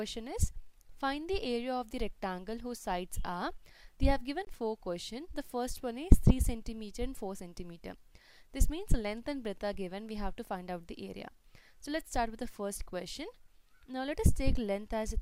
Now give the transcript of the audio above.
question is find the area of the rectangle whose sides are they have given four question. The first one is 3 centimeter and 4 centimeter. This means length and breadth are given. We have to find out the area. So let's start with the first question. Now let us take length as